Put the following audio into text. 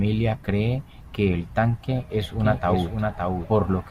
familia cree que el tanque es un ataúd, por lo que